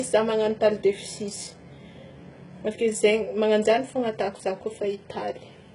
za magnano taly defisisy, avy ake zaigny mana an-jany foana atako za kaofa hitaly.